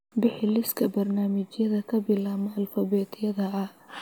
Bixi liisaska barnaamijyada ka bilaabma alifbeetada a